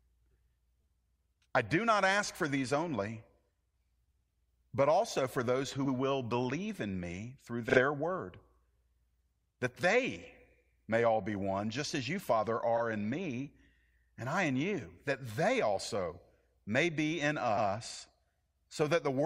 I do not ask for these only, but also for those who will believe in me through their word, that they may all be one, just as you, Father, are in me and I in you, that they also may be in us, so that the